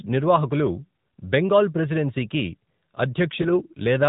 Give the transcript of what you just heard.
నిర్వాహకులు బెంగాల్ ప్రెసిడెన్సీకి అధ్యక్షులు లేదా